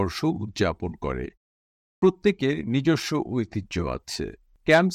উদযাপন করে প্রত্যেকের নিজস্ব ঐতিহ্য আছে ক্যাম্পসি